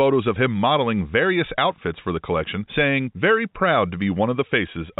photos of him modeling various outfits for the collection, saying, Very proud to be one of the faces